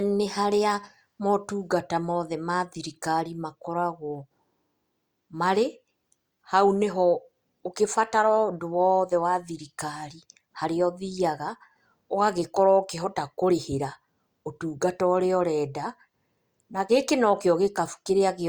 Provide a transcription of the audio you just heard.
nĩ harĩa motungata mothe ma thirikari makoragwo marĩ. Hau nĩho ũgĩbatara ũndũ wothe wa thirikari harĩa ũthiaga, ũgagĩkorwo ũkĩhota kũrĩhĩra ũtungata ũrĩa ũrenda. Na gĩkĩ no kĩo gĩkabũ kĩrĩa